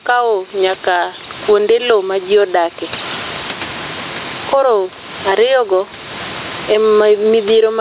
okawo nyaka kuonde lowo ma ji odake. Koro ariyogo ema midhiero